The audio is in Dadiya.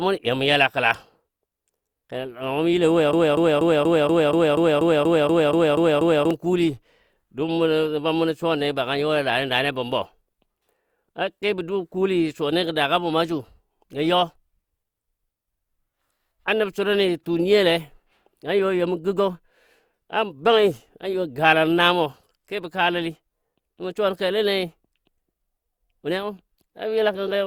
muni ya mu yal a kəla kena lɔngɔ mu yilɔ woi yo dum kuli dummuno nəbam muno suwanəi gə bekan you le a dani daagɔ a bumbɔ an kebɔ dum kuli jasuwanne gɔ daa gɔ bumasu gən you an nəb suruni jə tun nyo le nan youi you mə gəgɔ an bənyi an you galano namo keba kanəli mə suwan kelni le nyi, wuniyo a bə yila kənki yo.